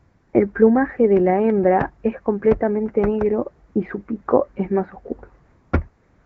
El plumaje de la hembra es completamente negro, y su pico es más oscuro.